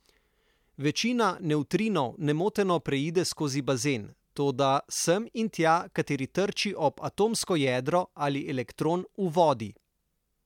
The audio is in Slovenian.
Večina nevtrinov nemoteno preide skozi bazen, toda sem in tja kateri trči ob atomsko jedro ali elektron v vodi.